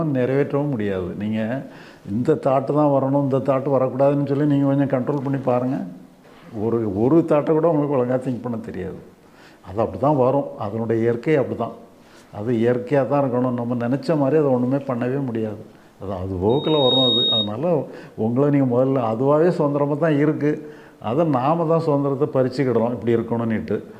நிறைவேற்றவும் முடியாது நீங்கள் இந்த தாட்டு தான் வரணும் இந்த தாட்டு வரக்கூடாதுன்னு சொல்லி நீங்கள் கொஞ்சம் கண்ட்ரோல் பண்ணி பாருங்கள் ஒரு ஒரு தாட்டை கூட உங்களுக்கு ஒழுங்காக திங்க் பண்ண தெரியாது அது அப்படி தான் வரும் அதனுடைய இயற்கை அப்படி தான் அது இயற்கையாக தான் இருக்கணும் நம்ம நினச்ச மாதிரி அதை ஒன்றுமே பண்ணவே முடியாது அது அது போக்கில் வரும் அது அதனால் உங்களை நீங்கள் முதல்ல அதுவாகவே சுதந்திரமாக தான் இருக்குது அதை நாம் தான் சுதந்திரத்தை பறிச்சுக்கிடுறோம் இப்படி இருக்கணும்னுட்டு